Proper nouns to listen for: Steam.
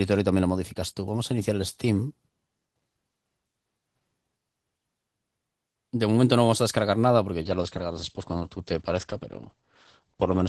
escritorio también lo modificas tú. Vamos a iniciar el Steam. De momento no vamos a descargar nada porque ya lo descargarás después cuando tú te parezca, pero por lo menos